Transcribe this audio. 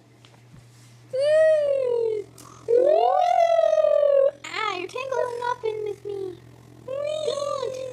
Whee! Woo! Ah, you're tangling up in with me. Whee!